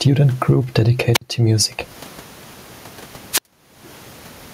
student group dedicated to music.